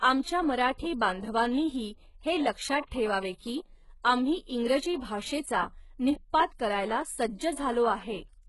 आमच्या मराठी बांधवांनीही हे लक्षात ठेवावे की आम्ही इंग्रजी भाषेचा निःपात करायला सज्ज झालो आहे.